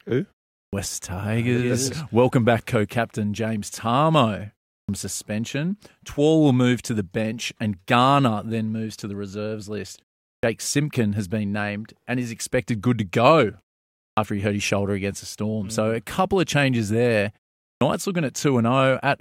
Who? West ah, Tigers. Welcome back, co captain James Tamou from suspension. Twal will move to the bench, and Garner then moves to the reserves list. Jake Simpkin has been named and is expected good to go after he hurt his shoulder against the storm. Mm. So a couple of changes there. Knights looking at 2 and 0 at